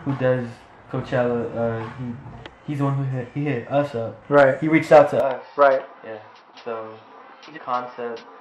who does Coachella, uh, he he's the one who hit, he hit us up. Right. He reached out to us. Right. Yeah. So he concept